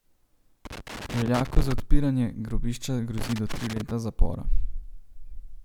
Leljaku za odpiranje grobišča grozi do tri leta zapora.